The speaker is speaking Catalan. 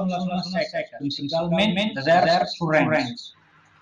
són les zones seques, principalment deserts sorrencs.